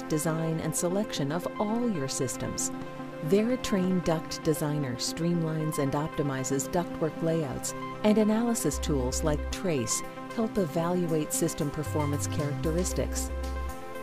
design, and selection of all your systems. Their Trane Duct Designer streamlines and optimizes ductwork layouts, and analysis tools like Trace help evaluate system performance characteristics.